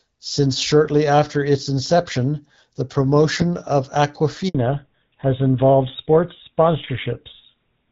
Since shortly after its inception, the promotion of Aquafina has involved sports sponsorships.